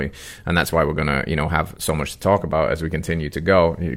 And that's why we're going to, you know, have so much to talk about as we continue to go. You're